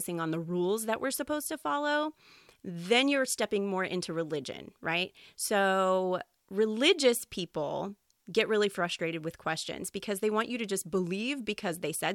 on the rules that we're supposed to follow, then you're stepping more into religion, right? So religious people get really frustrated with questions because they want you to just believe because they said